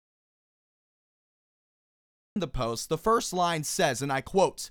the post, the first line says, and I quote,